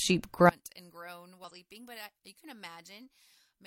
sheep grunt and groan while sleeping, but I, uh, you can imagine